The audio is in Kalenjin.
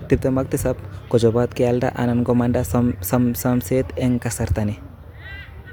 27, kochobot kealda anan komanda someset eng kasarta ni.